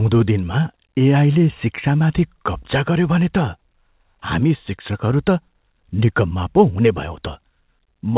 आउँदो दिनमा एआईले शिक्षामाथि कब्जा गऱ्यो भने त हामी शिक्षकहरू त निकम्मा पो हुनेभयौँ त।